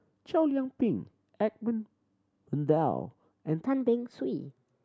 Chow Yian Ping Edmund Blundell and Tan Beng Swee